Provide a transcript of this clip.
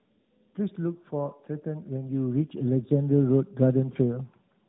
please look for Trenten when you reach Alexandra Road Garden Trail